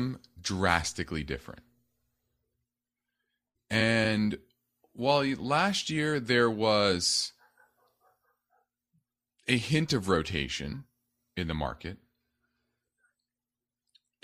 drastically different. And while last year there was a hint of rotation in the market.